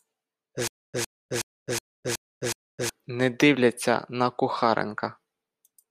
не дивляться на Кухаренка.